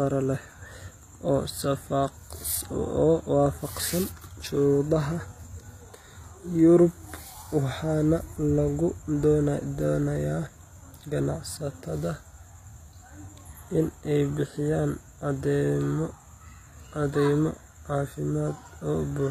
sare leh oo waafaqsan shuruucda Yurub, waxaana laga doonayaa ganacsatada in ay bixiyaan caddeymo caafimaad oo